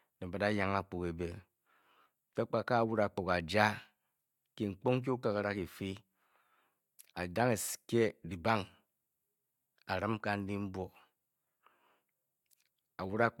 ba-dayange akpuge ebekpa. a a|wuni akpuga a-ja, kinkpu nkyi okakara kyifi a-dang ekye-dyibang, a-rim kankyi mbwo, a-wuri akpuga